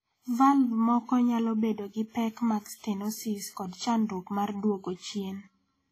Valv moko nyalo bedo gi pek mag stenosis kod chandruok mar dwogo chien.